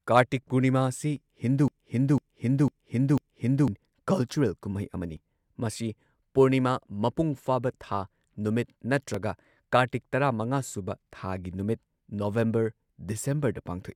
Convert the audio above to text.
ꯀꯥꯔꯇꯤꯛ ꯄꯨꯔꯅꯤꯃꯥ ꯑꯁꯤ ꯍꯤꯟꯗꯨ, ꯖꯩꯟ ꯀꯜꯆꯔꯦꯜ ꯀꯨꯝꯍꯩ ꯑꯃꯅꯤ, ꯃꯁꯤ ꯄꯨꯔꯅꯤꯃꯥ ꯃꯄꯨꯡ ꯐꯥꯕ ꯊꯥ ꯅꯨꯃꯤꯠ ꯅꯠꯇ꯭ꯔꯒ ꯀꯥꯔꯇꯤꯛꯀꯤ ꯇꯔꯥꯃꯉꯥꯁꯨꯕ ꯊꯥꯒꯤ ꯅꯨꯃꯤꯠ ꯅꯣꯕꯦꯝꯕꯔ ꯗꯤꯁꯦꯝꯕꯔꯗ ꯗ ꯄꯥꯡꯊꯣꯛꯏ꯫